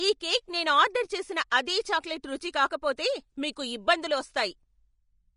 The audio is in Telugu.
ఈ కేక్ నేను ఆర్డర్ చేసిన అదే చాక్లెట్ రుచి కాకపోతే, మీకు ఇబ్బందులు వస్తాయి!